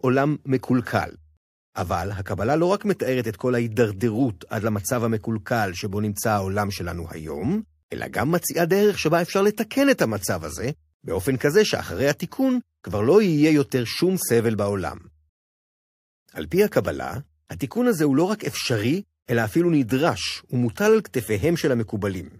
עולם מקולקל. אבל הקבלה לא רק מתארת את כל ההידרדרות עד למצב המקולקל שבו נמצא העולם שלנו היום, אלא גם מציעה דרך שבה אפשר לתקן את המצב הזה, באופן כזה שאחרי התיקון כבר לא יהיה יותר שום סבל בעולם. על פי הקבלה, התיקון הזה הוא לא רק אפשרי, אלא אפילו נדרש, ומוטל על כתפיהם של המקובלים.